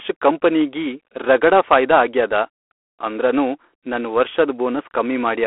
ಕಂಪನಿಗಿ ರಗಡ ಫಾಯ್ದಾ ಆಗ್ಯಾದ ಅಂದ್ರನೂ ನನ್ ವರ್ಷದ್ ಬೋನಸ್ ಕಮ್ಮಿ ಮಾಡ್ಯಾರ